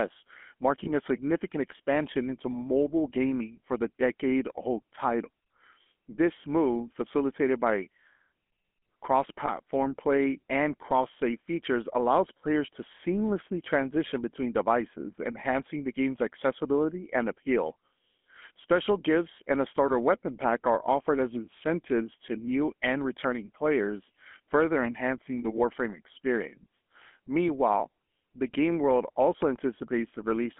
marking a significant expansion into mobile gaming for the decade old title. This move, facilitated by cross platform play and cross save features, allows players to seamlessly transition between devices, enhancing the game's accessibility and appeal. Special gifts and a starter weapon pack are offered as incentives to new and returning players, further enhancing the Warframe experience. Meanwhile, the game world also anticipates the release